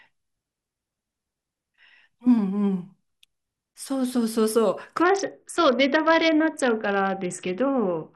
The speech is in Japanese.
うんうんそうそうそうそう詳しそうネタバレになっちゃうからですけど